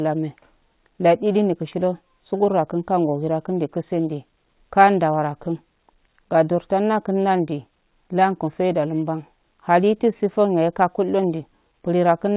nguwura kunde kusen dai kan ndawara kan gadur tanna kunnadi lanku feidal bam halitu sufunyeo kakuldonde blida